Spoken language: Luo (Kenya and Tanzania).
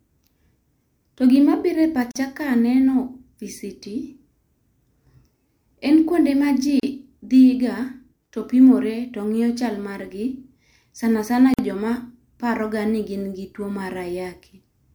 VCT,to gimabiro e pacha kaneno VCT en kwonde ma ji dhi ga to pimore to ng'iyo chal margi, sanasana joma paroga ni gin gi tuwo mar ayaki.